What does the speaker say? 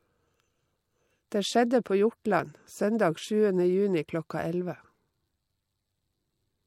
Det skjedde på Hjortland , søndag 7. juni kl. 11.